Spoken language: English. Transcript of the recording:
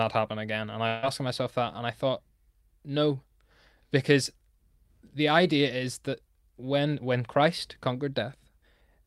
that happen again? And I asking myself that, and I thought, no, because the idea is that when when Christ conquered death,